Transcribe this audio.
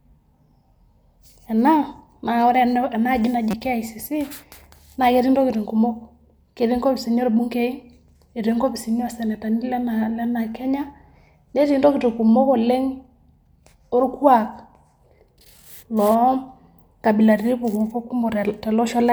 ena naa ore ena aji naji KICC naa ketii ntokitin kumok keti nkopisini orbunkei, eti nkopisini o senetani lena lena Kenya, netii ntokitin kumok oleng' orkuak lo nkabilaritin puku kumok tele osho le